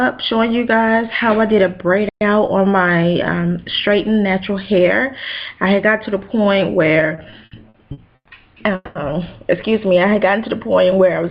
showing you guys how I did a braid out on my um, straightened natural hair. I had got to the point where um, excuse me, I had gotten to the point where I was